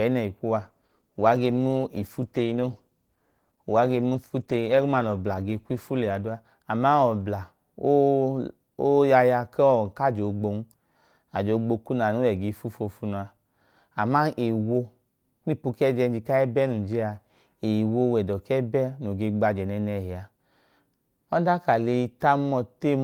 ẹyinẹhi ku uwa, uwa ge ma ifu tu eyi noo. Uwa ge ma ifu tu eyin. Ẹgọma nẹ ọbla ge ma ifu tu eyin lẹ duu a. ama ọbla, o, o, yọ aya ku ajẹ oogbon. Ajẹ oogbo kunu anu wẹ ẹga iyi ifu foofunu a. Ewo, o nma ipu ẹjẹẹnji aẹbẹ num je a, ewo wẹ ẹdọ ku ẹbẹ noo ge gbajẹ nẹẹnẹhi a. Ọdanka a lẹ eyi ta mọọ, ta eyi